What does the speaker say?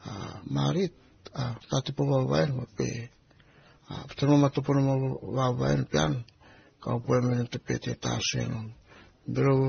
marit tate po vava en patsan matopo u nom ovavaen pean ka op wa em vani tsa pe te tasu enom bero